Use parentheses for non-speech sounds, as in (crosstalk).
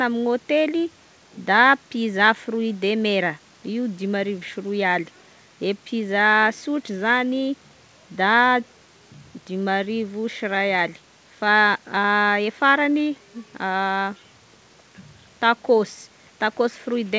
ame gn'hôtely da pizza fruit de mera io dimy arivo sy roy aly, e pizza sotry zany da dimy arivo sy ray aly, fa (hesitation) a e farany ino (hesitation) tacos, tacos fruit de